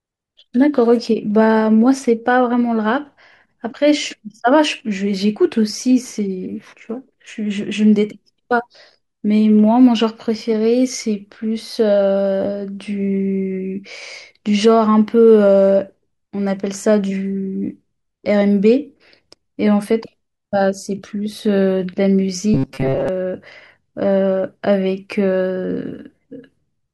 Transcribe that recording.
D'accord, ok. Bah moi c'est pas vraiment le rap. Après je- ça va, je- je- j'écoute aussi, c'est tu vois, je, je, je me déteste. pas. Mais moi, mon genre préféré, c'est plus euh, du, du genre un peu, euh, on appelle ça du R&B. Et en fait, bah, c'est plus euh, de la musique euh, euh, avec, euh,